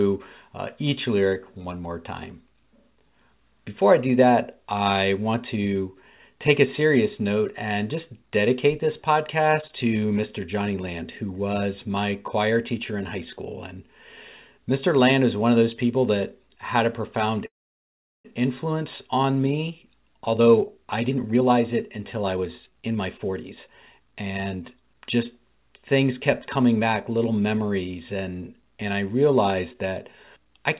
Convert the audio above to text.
uh, each lyric one more time. Before I do that, I want to take a serious note and just dedicate this podcast to Mr. Johnny Land, who was my choir teacher in high school. And Mr. Land was one of those people that had a profound influence on me, although I didn't realize it until I was in my 40s. And just things kept coming back, little memories. And, and I realized that I